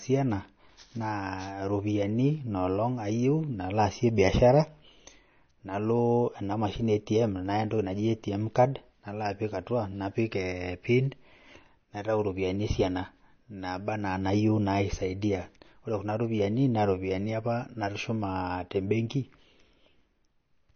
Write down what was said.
asie ena naa iropiani ina olong' ayeu nalo aasie biashara nalo ena amshini e ATM naya entoki naji ATM Card, nalo apik atua napik ee PIN naitau iropiani esiana naaba naa nayeu naisaidia. Ore kuna ropiani naa iropiani apa natushuma te mbenk.